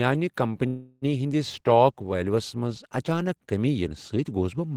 میانہ کمپٔنی ہنٛدس stock values منٛز اچانک کٔمی ینہٕ سۭتۍ گوس بہٕ